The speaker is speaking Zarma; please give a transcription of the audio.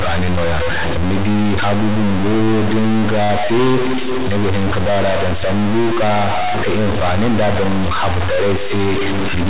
imfani nwa ra Ni dii habu bumbo dinga te niga hini ka baara din sambu ki kaa kin imfanin da don habu taray se. Ni